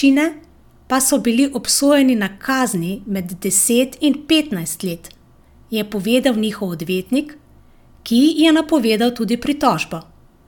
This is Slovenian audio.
pa so bili obsojeni na kazni med deset in petnajst let, je povedal njihov odvetnik, ki je napovedal tudi pritožbo.